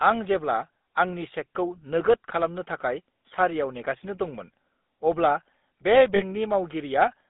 आं जेब्ला आंनि चेकखौ नोगोद खालामनो थाखाय सारियाव नेगासिनो दंमोन, अब्ला बे बेंकनि मावगिरिआ